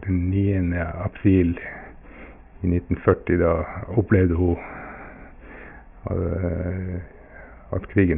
den niende april i nitten førti, da opplevde hun at krigen